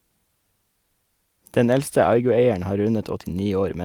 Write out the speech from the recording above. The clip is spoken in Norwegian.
Den eldste Aygo-eieren har rundet 89 år,